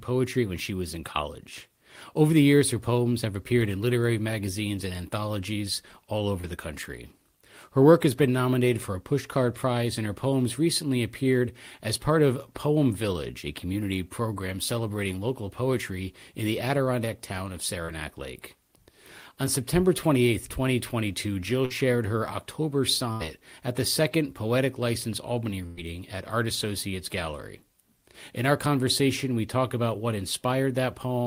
poetry when she was in college. Over the years, her poems have appeared in literary magazines and anthologies all over the country. Her work has been nominated for a Pushcart Prize, and her poems recently appeared as part of Poem Village, a community program celebrating local poetry in the Adirondack town of Saranac Lake. On September 28, 2022, Jill shared her October sonnet at the second Poetic License Albany reading at Art Associates Gallery. In our conversation, we talk about what inspired that poem,